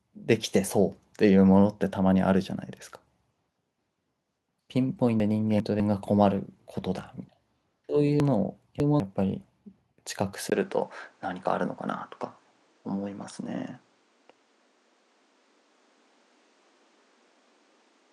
できてそうっていうものってたまにあるじゃないですか。ピンポイントで人間が困ることだみたいな。そういうものをやっぱり知覚すると何かあるのかなとか思いますね。